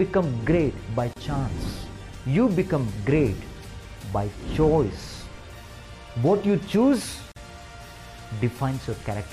become great by chance. You become great by choice. What you choose defines your character